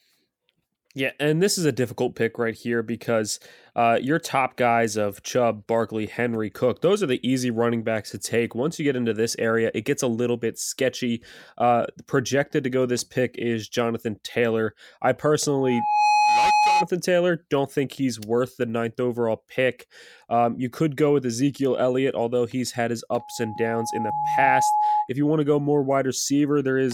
Yeah, and this is a difficult pick right here because uh, your top guys of Chubb, Barkley, Henry, Cook, those are the easy running backs to take. Once you get into this area, it gets a little bit sketchy. Uh, projected to go this pick is Jonathan Taylor. I personally like Jonathan Taylor, don't think he's worth the ninth overall pick. Um, you could go with Ezekiel Elliott, although he's had his ups and downs in the mm. past. If you want to go more wide receiver, there is